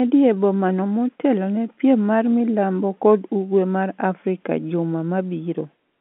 e bomano motelo ne piem mar milambo kod Ugwe mar Afrika juma mabiro